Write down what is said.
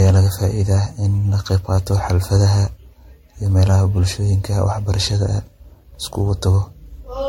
Aya laga faitha kaqeebqatoh waxa ee meelaha bulshoyinka liskugu tagoh,